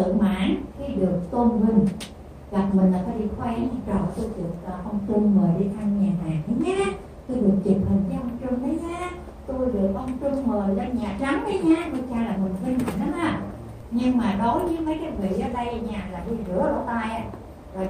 tự mãn khi được tôn vinh gặp mình là phải đi khoe trời tôi được ờ, ông trương mời đi ăn nhà hàng nhé tôi được chụp hình với ông trung đấy nhé tôi được ông Trung mời lên Nhà Trắng đấy nha tôi cha là mình vinh hạnh lắm ha nhưng mà đối với mấy cái vị ở đây nhà là đi rửa lỗ tai rồi